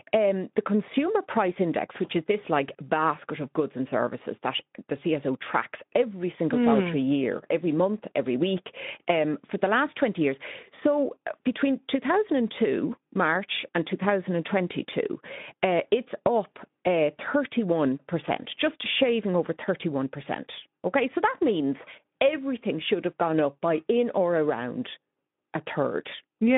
um, the consumer price index, which is this like basket of goods and services that the CSO tracks every single mm. solitary year, every month, every week, um, for the last 20 years. So uh, between 2002, March, and 2022, uh, it's up uh, 31%, just shaving over 31%. Okay, so that means everything should have gone up by in or around a third. Yeah.